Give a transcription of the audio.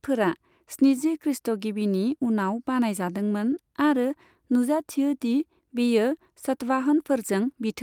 स्निजि ख्रीष्टगिबिनि उनाव बानाय जादोंमोन, आरो नुजाथियो दि बेयो सातवाहनफोरजों बिथोन